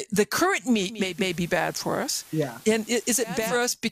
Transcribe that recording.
the current meat may be bad for us. Yeah, and is it bad for us